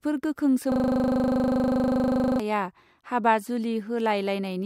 बेफोर गोखों हाया हाबा जुलि होलाय लालायनि